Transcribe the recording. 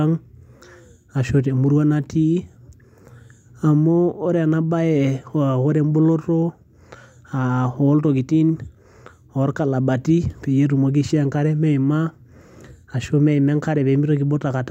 ang ashu temurua natii amu ore ena baye uh, ore emboloto uh, oltokitin orkalabati peyie etumoki aishoo enkare meima ashu meima enkare pemitoki aibok takataka